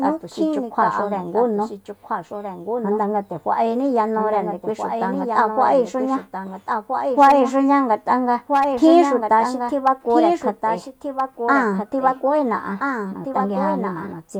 n'ñú kjin nika'a ngat'a tuxi chukjuaxure ngu nu janda nga te fa'éní yanure kui xuta ngat'a fa'exuña fa'exuña ngat'a kjin xuta xi tjibakure kjat'e áan tjibakújina áan